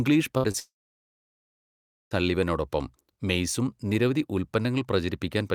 English പരസ്യദാതാവായ സള്ളിവനോടൊപ്പം മെയ്സും നിരവധി ഉൽപ്പന്നങ്ങൾ പ്രചരിപ്പിക്കാൻ